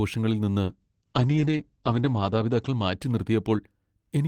ആഘോഷങ്ങളിൽ നിന്ന് അനിയനെ അവന്റെ മാതാപിതാക്കൾ മാറ്റിനിർത്തിയപ്പോൾ